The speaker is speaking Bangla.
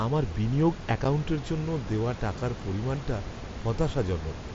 আমার বিনিয়োগ অ্যাকাউন্টের জন্য দেওয়া টাকার পরিমাণটা হতাশাজনক।